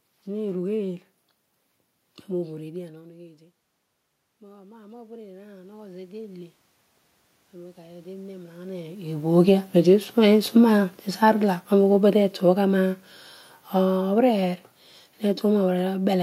me rugheel paroi obhaar edian omogho eedi aroa bhool edian amogho zeedi eedi ele pani oghool eedi eroine naghanan ebhooghia eedi dune isu tesi arala pani oghool eedi etugha moberer eedi ne tugha nobere ebele